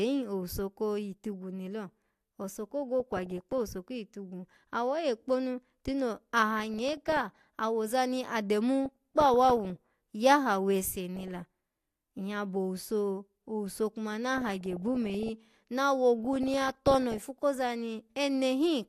hin owuso ko iyitigwu ni lo owuso kogo kwagye kpo owuso kiyitigwu awoye kponu tuna aha aye ka awoza ni adamu kpawawu yaha wese ni la nyya bo owuso, owuso kuma na hagye bumeyi, na wogwu ni ya tono ifu koza ni ene him